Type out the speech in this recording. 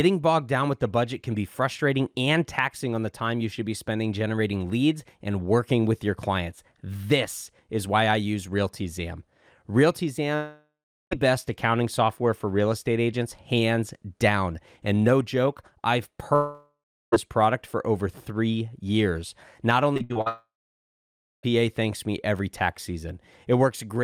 getting bogged down with the budget can be frustrating and taxing on the time you should be spending generating leads and working with your clients. This is why I use RealtyZam. RealtyZam best accounting software for real estate agents, hands down. And no joke, I've personally this product for over three years. Not only do I CPA thanks me every tax season. It works great